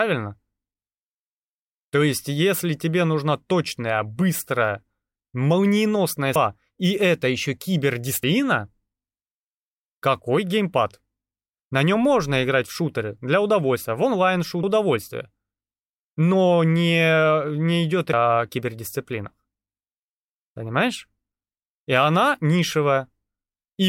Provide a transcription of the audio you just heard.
правильно? То есть, если тебе нужна точная, быстрая, молниеносная стрельба, и это еще кибердисциплина, какой геймпад? На нем можно играть в шутеры для удовольствия, в онлайн-шутеры удовольствия. Но не, не идет о кибердисциплинах. Понимаешь? И она нишевая. И